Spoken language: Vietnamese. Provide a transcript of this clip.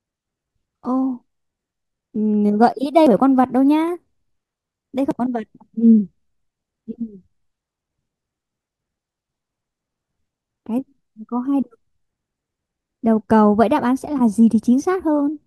Ô, ừm, gợi ý đây không phải con vật đâu nhá. Đây không con vật. Ừ. ừ. Cái gì có hai đầu đầu cầu. Vậy đáp án sẽ là gì thì chính xác hơn.